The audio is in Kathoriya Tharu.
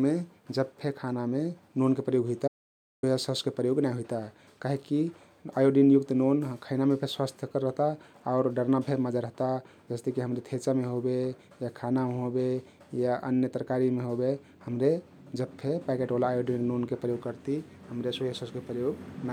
जब फे खानामे नोनके प्रयोग हुइता सोया सस के प्रयोग नाई हुइता काहिकी आयोडिन युक्त नोन खैनामे फे स्वस्थकर रहता आउर डर्नामे फे महा रहता । जस्ते कि हम्रे थेचामे होबे या खानमे होबे या अन्य तरकारी मे होबे हम्रे जब फे पाकेट ओला आयोडिन नोनके प्रयोग करती । हम्रे सोया ससके प्रयोग